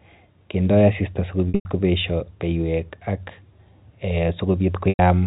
Kendoi asista sikobit kobesho beiwek ak eh sikobit koyam